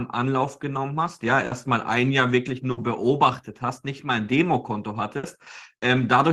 Anlauf genommen hast, ja, erstmal ein Jahr wirklich nur beobachtet hast, nicht mal ein Demokonto hattest, ähm, dadurch